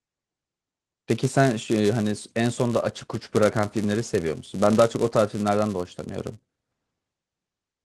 Peki sen şu, hani en sonda açık uç bırakan filmleri seviyor musun? Ben daha çok o tarz filmlerden de hoşlanıyorum.